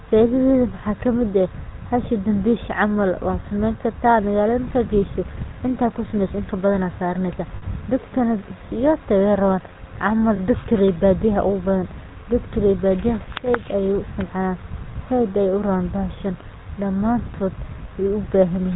faidoyi waxa kamid eh, hashi dambishi camal wadh sameyn karta, magalad markat geyso inta kusameyse in kabadan aya saraneysa, dadkan way gadanayan, camal dadka rer badiyaha aya ogubadan, dadka rer badiyaha zaid ayay u isticmalan, zaid ayay urawan bahashan, damantod way